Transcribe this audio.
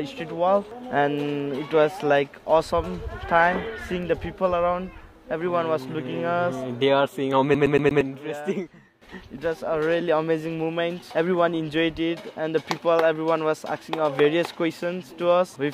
street wall, and it was like awesome time seeing the people around. Everyone was looking us. They are seeing amazing and interesting. Yeah it was a really amazing moment everyone enjoyed it and the people everyone was asking our various questions to us we